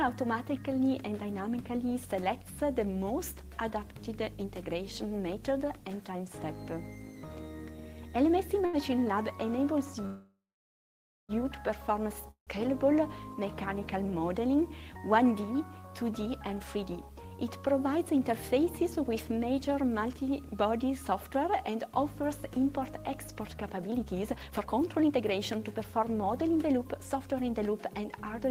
automatically and dynamically selects the most adapted integration method and time step. LMS Imagine Lab enables you to perform scalable mechanical modeling, 1D, 2D and 3D. It provides interfaces with major multi-body software and offers import-export capabilities for control integration to perform model-in-the-loop, software-in-the-loop and